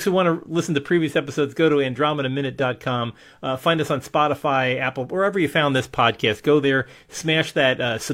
who want to listen to previous episodes, go to AndromedaMinute.com. Uh, find us on Spotify, Apple, wherever you found this podcast. Go there, smash that uh,